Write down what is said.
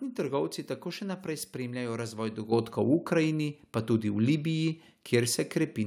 trgovci tako še naprej spremljajo razvoj dogodkov v Ukrajini, pa tudi v Libiji, kjer se krepi